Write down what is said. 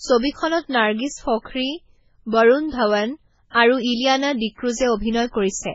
ছবিখনত নাৰ্গিছ ফখৰী, বৰুণ ধৱন আৰু ইলিয়ানা ডিক্ৰুজে অভিনয় কৰিছে।